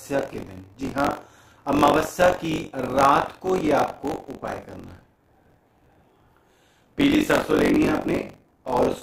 के दिन जी हाँ अमावस्या की रात को ये आपको उपाय करना है पीली सरसों लेनी है आपने और उसको